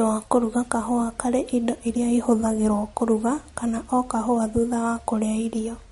wa kũruga kahũa karĩ indo irĩa ihũthagĩrũo kũruga kana o kahũa thutha wa kũrĩa irio.